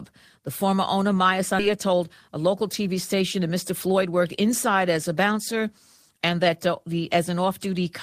the former owner, Maya Santamaria, told a local TV station that Mr. Floyd worked inside as a bouncer and that uh, the, as an off duty